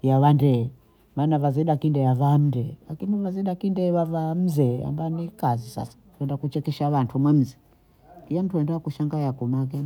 ya wandee maana vazi daki deya avaa mndee lakini mazida kindee wavaa mzee ambaye ni kazi sasa kwenda kuchekesha watu mwamze kiya mtu aenda kushangaa yako makenda